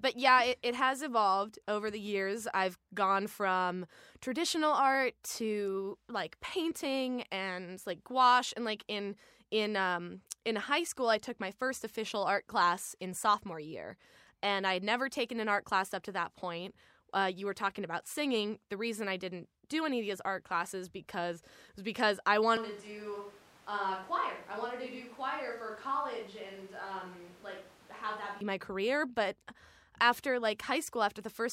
but yeah, it, it has evolved over the years. I've gone from traditional art to like painting and like gouache and like in in um in high school I took my first official art class in sophomore year. And I had never taken an art class up to that point. Uh, you were talking about singing. The reason I didn't do any of these art classes because was because I wanted to do uh, choir. I wanted to do choir for college and um, like have that be my career. But after like high school, after the first